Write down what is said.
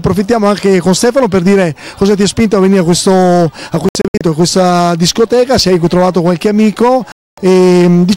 approfittiamo anche con Stefano per dire cosa ti ha spinto a venire a questo, a questo evento, a questa discoteca, se hai trovato qualche amico, e, mm, dici